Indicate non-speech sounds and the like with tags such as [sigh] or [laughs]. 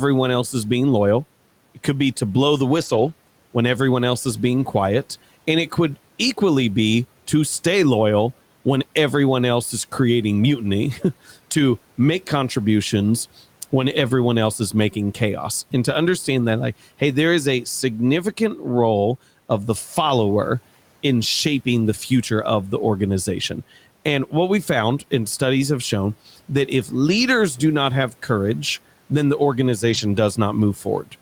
everyone else is being loyal. It could be to blow the whistle when everyone else is being quiet, and it could equally be to stay loyal when everyone else is creating mutiny, [laughs] to make contributions when everyone else is making chaos. And to understand that, like, hey, there is a significant role of the follower in shaping the future of the organization. And what we found, and studies have shown, that if leaders do not have courage, then the organization does not move forward.